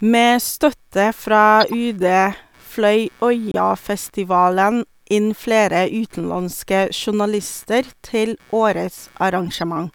Med støtte fra UD fløy Øyafestivalen inn flere utenlandske journalister til årets arrangement.